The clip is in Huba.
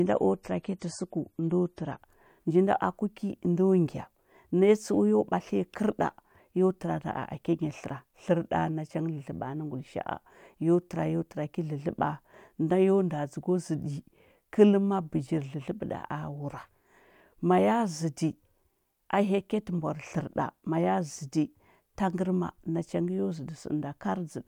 nda o təra kyatə suku, ndo təra. nji aku ki, ndo ngya. Naya tsəu, yo ɓatliya kərɗa, yo təra na a kya nya tləra. Tlər ɗa nacha ngə dlədləɓa nə ngulisha a, yo təra yo təra ki dlədləɓa, nda yo nda dzugwa kəl ma bəjir dlədləɓə ɗa a wura. Ma ya zədi, a hya kyatə mbwar tlər ɗa, ma ya zədi, tangərma, nacha ngə yo zədi səɗənda kar dzə